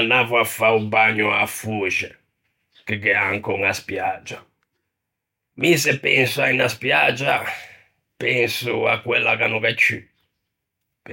anavo à fâ o bagno a-a Foxe, che gh'ea ancon a spiagia. Mi, se penso à unna spiagia, penso à quella che no gh'é ciù,